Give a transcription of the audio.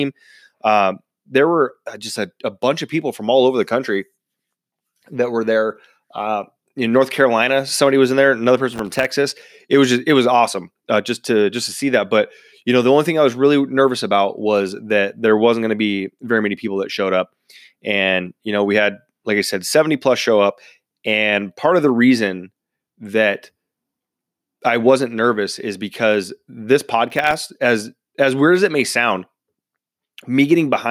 Uh, there were uh, just a, a, bunch of people from all over the country that were there. Uh, in North Carolina, somebody was in there, another person from Texas. It was just, it was awesome uh, just to just to see that. But you know, the only thing I was really nervous about was that there wasn't going to be very many people that showed up. And, you know, we had, like I said, 70 plus show up. And part of the reason that I wasn't nervous is because this podcast, as as weird as it may sound, me getting behind